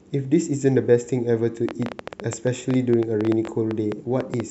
if this isn't the best thing ever to eat especially during a rainy cold day what is